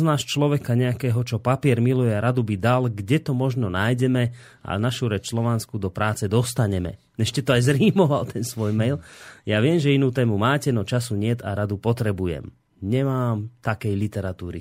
poznáš človeka nejakého, čo papier miluje a radu by dal, kde to možno nájdeme a našu reč slovanskú do práce dostaneme. Ešte to aj zrýmoval ten svoj mail. Ja viem, že inú tému máte, no času niet a radu potrebujem. Nemám takej literatúry